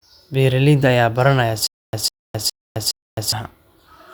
Beeralayda ayaa baranaya caanaha.